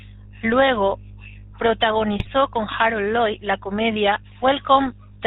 Luego, protagonizó con Harold Lloyd la comedia "Welcome